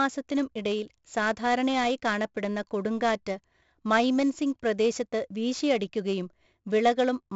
മാസത്തിനും ഇടയിൽ സാധാരണയായി കാണപ്പെടുന്ന കൊടുങ്കാറ്റ് മൈമെൻസിംഗ് പ്രദേശത്ത് വീശിയടിക്കുകയും വിളകളും